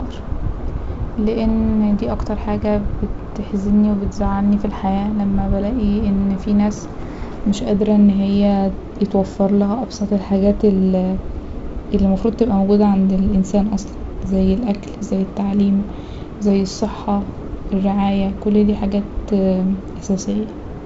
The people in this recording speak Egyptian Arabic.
الفقرلأن دي اكتر حاجة بتحزني وبتزعلني في الحياة لما بلاقي ان فيه ناس مش قادرة ان هي يتوفرلها ابسط الحاجات اللي المفروض تبقى موجودة عند الانسان اصلا زي الاكل زي التعليم زي الصحة الرعاية كل دي حاجات أساسية.